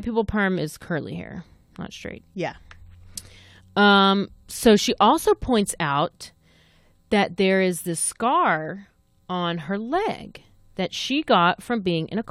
people perm is curly hair not straight. Yeah. Um, so she also points out that there is this scar on her leg that she got from being in a